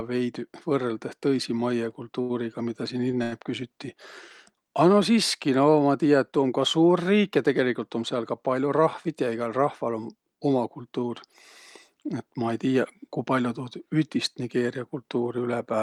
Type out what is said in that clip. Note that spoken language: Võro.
veidüq, võrrõldõh tõisi maiõ kultuuriga, midä siin innemb küsüti. A no siski no ma tiiä, et tuu um ka ruur riik ja tegeligult um sääl ka pall'o rahvit ja egäl rahval um uma kultuur. Nii et ma ei tiiäq, ku pall'o tuud ütist nigeeriä kultuuri ülepää